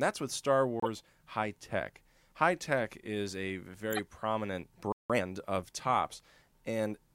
that's with Star Wars High Tech. High Tech is a very prominent brand of Topps, and